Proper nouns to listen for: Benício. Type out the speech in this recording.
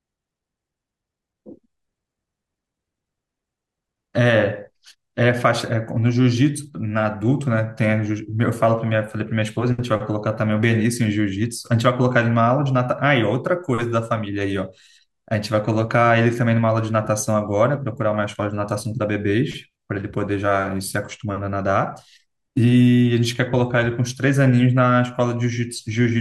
É. É, faixa, é, no jiu-jitsu, na adulto, né? Tem, a jiu- eu falo para minha, falei para minha esposa, a gente vai colocar também o Benício em jiu-jitsu. A gente vai colocar ele numa aula de natação. Ah, e outra coisa da família aí, ó. A gente vai colocar ele também numa aula de natação agora, procurar uma escola de natação para bebês, para ele poder já ir se acostumando a nadar. E a gente quer colocar ele com uns três aninhos na escola de jiu-jitsu jiu-jitsu